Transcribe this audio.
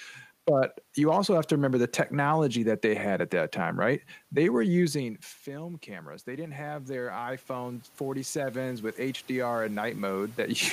But you also have to remember the technology that they had at that time, right? They were using film cameras. They didn't have their iPhone 47s with HDR and night mode that